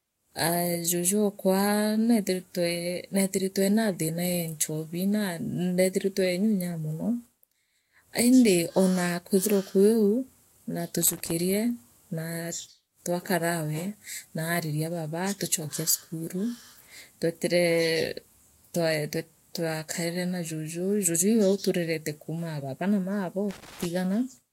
aa jujuokwa neethiritwe neethiritwe eena thinee nchobi na neethiritwe eenyunyaa mono iindi oona kwithirwa kwiu naatu jukirie naa twakaraawe naa ariria baaba aatuchokia cukuru tweetire twe twa twakarire na juuju juu iwe uturereeta kuuma baaba na ma bootigana